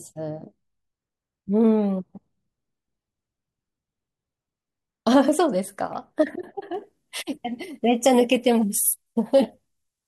す。うん。あ、そうですか。めっちゃ抜けてます。